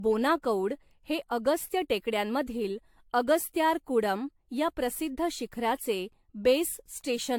बोनाकौड हे अगस्त्य टेकड्यांमधील अगस्त्यारकूडम या प्रसिद्ध शिखराचे बेस स्टेशन